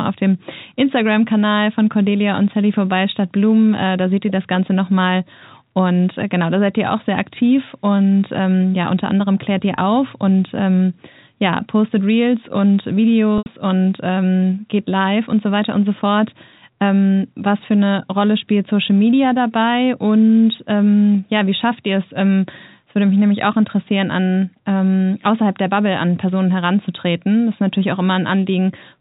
mal auf dem Instagram-Kanal von Cordelia und Sally vorbei, statt Blumen. Äh, da seht ihr das Ganze nochmal. Und äh, genau, da seid ihr auch sehr aktiv und ähm, ja, unter anderem klärt ihr auf und ähm, ja, postet Reels und Videos und ähm, geht live und so weiter und so fort. Ähm, was für eine Rolle spielt Social Media dabei und ähm, ja, wie schafft ihr es? Ähm, es würde mich nämlich auch interessieren, an ähm, außerhalb der Bubble an Personen heranzutreten. Das ist natürlich auch immer ein Anliegen